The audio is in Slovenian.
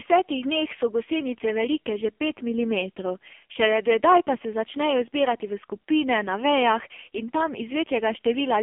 desetih dneh so gosenice velike že pet milimetrov, šele tedaj pa se začnejo zbirati v skupine na vejah in tam iz večjega števila